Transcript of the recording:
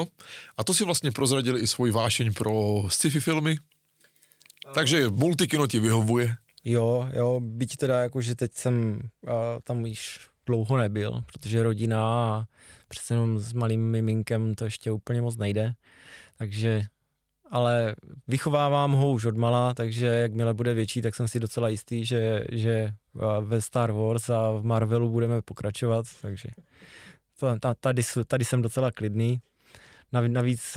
a to si vlastně prozradili i svůj vášeň pro sci-fi filmy. Takže multikino ti vyhovuje. Jo, jo, byť teda jako, že teď jsem uh, tam již dlouho nebyl, protože rodina a přece jenom s malým miminkem to ještě úplně moc nejde, takže ale vychovávám ho už od mala, takže jakmile bude větší, tak jsem si docela jistý, že, že ve Star Wars a v Marvelu budeme pokračovat, takže tady, tady jsem docela klidný. Navíc,